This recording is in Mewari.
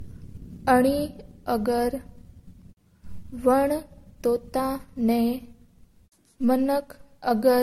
जाण परकर टोटली ना मानक